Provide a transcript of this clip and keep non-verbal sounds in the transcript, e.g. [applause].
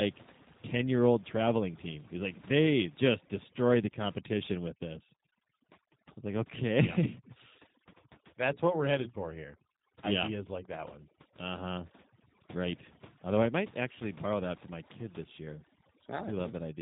like ten year old traveling team. He's like, they just destroy the competition with this. I was like, okay, yeah. [laughs] that's what we're headed for here. Ideas like that one. Uh huh. Right. Although I might actually borrow that for my kid this year. I love that